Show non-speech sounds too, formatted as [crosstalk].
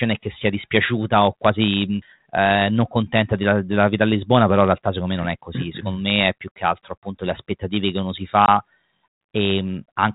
è che sia dispiaciuta o quasi eh, non contenta della, della, vita a Lisbona, però in realtà secondo me non è così, [clears throat] secondo me è più che altro appunto le aspettative che uno si fa e anche